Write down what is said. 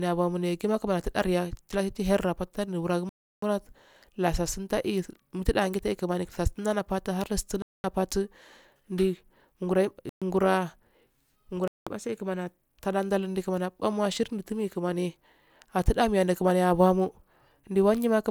ya bame yaggima kumani ya taudaniya chiddal khaira panfaguwuragumo lasasun taduyiyansuan mufa dadun dasun kumani yasu pafaduharanstun napatu ndu guraiybi quraye baseye kumani yi tadau nul kumani yabamo ashirindidi kuma ani atu dame yendu kumani yabamo ndu wanyima